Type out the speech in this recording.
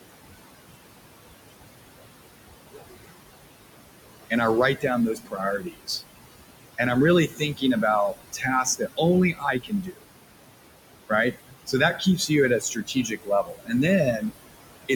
4 to 5 things to accomplish this week, what would they be? And I write down those priorities. And I'm really thinking about tasks that only I can do right? So that keeps you at a strategic level. And then it's